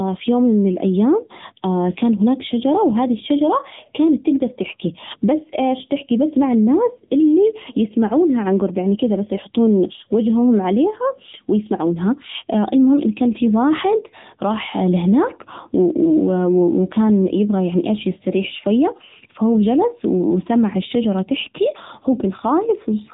في يوم من الأيام كان هناك شجرة، وهذه الشجرة كانت تجدر تحكي، بس إيش تحكي بس مع الناس اللي يسمعونها عن جرب، يعني كذا بس يحطون وجههم عليها ويسمعونها، المهم إن كان في واحد راح لهناك، و و و وكان يبغى يعني إيش يستريح شوية، فهو جلس وسمع الشجرة تحكي، هو كان خايف وصار